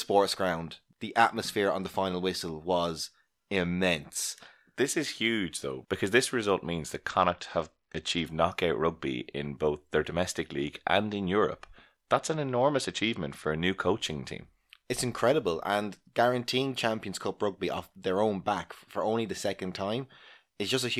sports ground the atmosphere on the final whistle was immense. This is huge, though, because this result means that Connacht have achieved knockout rugby in both their domestic league and in Europe. That's an enormous achievement for a new coaching team. It's incredible, and guaranteeing Champions Cup rugby off their own back for only the second time is just a